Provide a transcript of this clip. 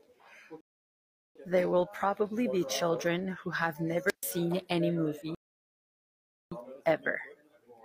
They will probably be children who have never seen any movie, ever.